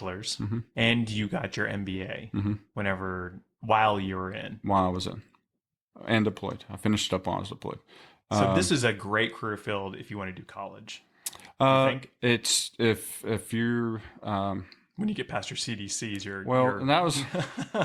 bachelor's, mm-hmm. and you got your MBA mm-hmm. whenever while you were in while I was in and deployed. I finished up on I was deployed. So um, this is a great career field if you want to do college. Uh, think? It's if if you're. Um, when you get past your CDCs, your well, and that was